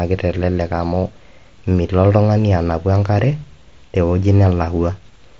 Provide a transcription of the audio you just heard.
keitelelek amu miiloo ltung'ani anapuu nkaare to wueji naalakwa